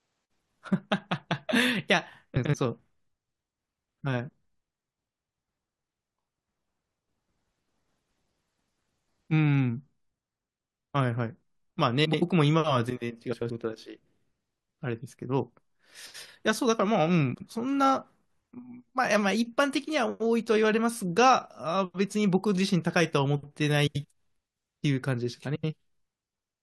いや、うん、そう。はい。うん。はい、はい。まあね、僕も今は全然違う仕事だし。あれですけど。いや、そう、だからまあ、うん、そんな、まあ、いやまあ、一般的には多いとは言われますが、あー、別に僕自身高いとは思ってないっていう感じでしたかね。